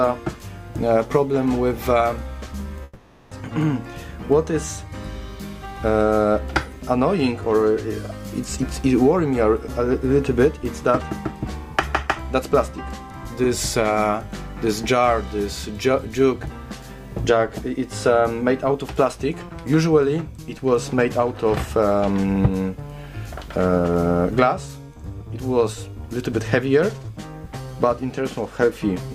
a uh, problem with uh, what is annoying or it's, it's it worrying me a, a, little bit it's that that's plastic this uh, this jar this ju juke jug. It's um, made out of plastic. Usually it was made out of um, uh, glass. It was a little bit heavier, but in terms of healthy,